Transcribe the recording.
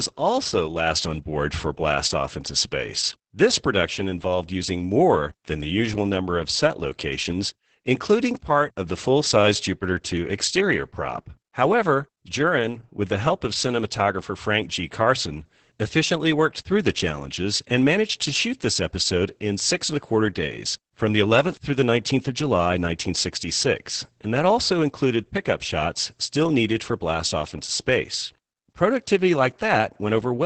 also last on board for Blast Off into Space. This production involved using more than the usual number of set locations, including part of the full size Jupiter 2 exterior prop. However, Juran, with the help of cinematographer Frank G. Carson, efficiently worked through the challenges and managed to shoot this episode in six and a quarter days, from the 11th through the 19th of July, 1966, and that also included pickup shots still needed for blast off into space. Productivity like that went over